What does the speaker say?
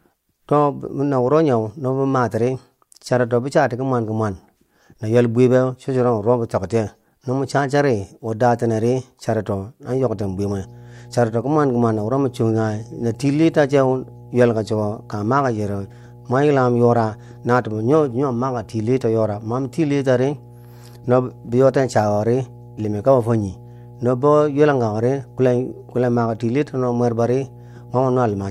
to na wuro nye no bi matiri charito bi chati ki mwanki mwan na yelbwe bei cho churo na wuro nye bi toktiye, nomwo chachari wo dateneri charito an yokten bwi mwen charito wuro ki mwan ki mwan na wuro mi chunkange, tilita cheu yelka cheko kange maka cheko mwon yulamung yori, natubo wo nyimam maka chekeu no bi yoten chaka kori limi kabo fo nyi, no mwo bou yulang kakori kulen maka litako mwer bori mami mwo nuu luma